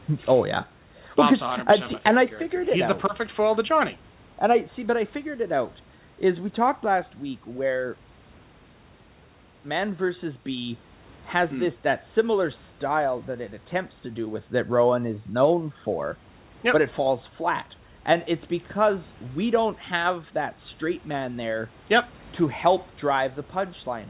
oh yeah, well, 100 percent and I figured it. He's out. the perfect foil to Johnny. And I see, but I figured it out. Is we talked last week where Man versus Bee has mm. this that similar style that it attempts to do with that Rowan is known for, yep. but it falls flat. And it's because we don't have that straight man there. Yep. To help drive the punchline